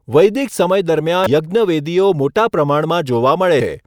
વૈદિક સમય દરમિયાન યજ્ઞવેદીઓ મોટા પ્રમાણમાં જોવા મળે છે.